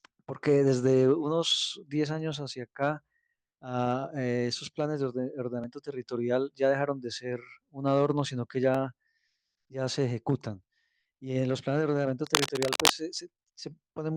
porque desde unos 10 años hacia acá, ah, eh, esos planes de orde- ordenamiento territorial ya dejaron de ser un adorno, sino que ya, ya se ejecutan. Y en los planes de ordenamiento territorial, pues se, se- se pone